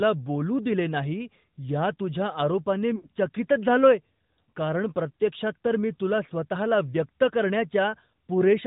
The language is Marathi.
तुला बोलू दिले नाही या तुझ्या आरोपाने मी चकितच झालोय, कारण प्रत्यक्षात तर मी तुला स्वतःला व्यक्त करण्याच्या पुरेशा